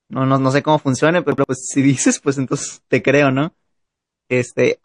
No, no, no sé cómo funcione, pero pues si dices, pues entonces te creo, ¿no? Este,